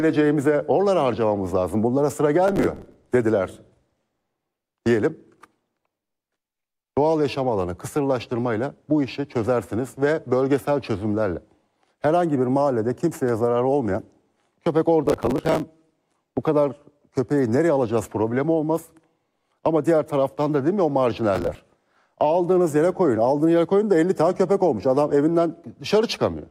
geleceğimize oralara harcamamız lazım. Bunlara sıra gelmiyor dediler diyelim. Doğal yaşam alanı kısırlaştırmayla bu işi çözersiniz ve bölgesel çözümlerle herhangi bir mahallede kimseye zararı olmayan Köpek orada kalır. Hem bu kadar köpeği nereye alacağız problemi olmaz. Ama diğer taraftan da değil mi o marjinaller. Aldığınız yere koyun. Aldığınız yere koyun da 50 tane köpek olmuş. Adam evinden dışarı çıkamıyor.